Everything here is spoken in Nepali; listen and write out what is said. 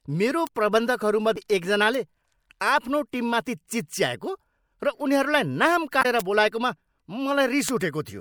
मेरो प्रबन्धकहरूमध्ये एक जनाले आफ्नो टिममाथि चिच्याएको र उनीहरूलाई नाम काढेर बोलाएकोमा मलाई रिस उठेको थियो।